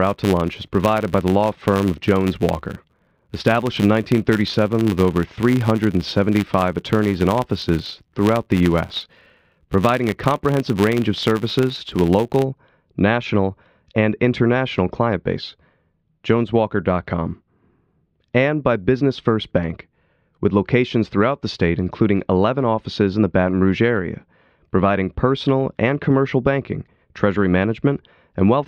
Out to Lunch is provided by the law firm of Jones Walker. Established in 1937 with over 375 attorneys and offices throughout the U.S., providing a comprehensive range of services to a local, national, and international client base. JonesWalker.com. And by Business First Bank, with locations throughout the state, including 11 offices in the Baton Rouge area, providing personal and commercial banking, treasury management, and wealth